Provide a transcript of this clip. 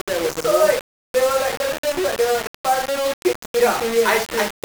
it's so like there were like let me guess inside there were like five year old kids next to you and shit